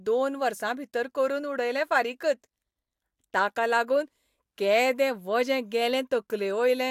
दोन वर्सां भितर करून उडयलें फारीकत, ताका लागून केदें वजें गेलें तकलेवयलें.